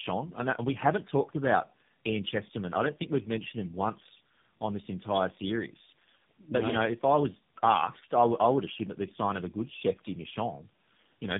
mission? And, and we haven't talked about Ian Chesterman. I don't think we've mentioned him once on this entire series. But no. you know, if I was asked, I, w- I would assume that the sign of a good chef de mission, you know,